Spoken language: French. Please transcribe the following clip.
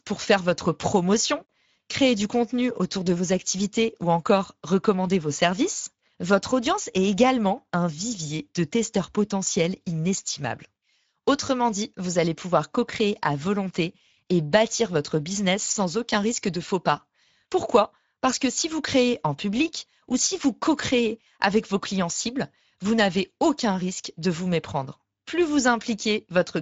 pour faire votre promotion, créer du contenu autour de vos activités ou encore recommander vos services, votre audience est également un vivier de testeurs potentiels inestimables. Autrement dit, vous allez pouvoir co-créer à volonté et bâtir votre business sans aucun risque de faux pas. Pourquoi parce que si vous créez en public ou si vous co-créez avec vos clients cibles, vous n'avez aucun risque de vous méprendre. Plus vous impliquez votre